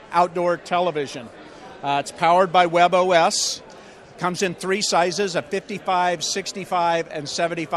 outdoor television. Uh, it's powered by WebOS, comes in three sizes a 55, 65, and 75